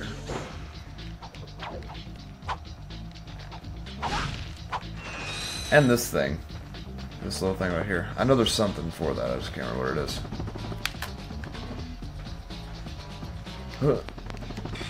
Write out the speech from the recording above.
And this thing. This little thing right here. I know there's something for that, I just can't remember what it is. Huh.